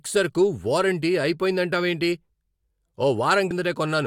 మిక్సర్కు warranty అయిపొయిందంటావేంటి? ఓ వారం కిందటే కొన్నాను!